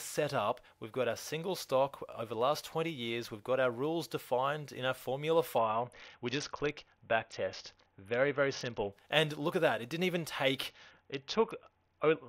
set up, we've got our single stock over the last 20 years, we've got our rules defined in our formula file, we just click backtest. Very, very simple. And look at that, it didn't even take, it took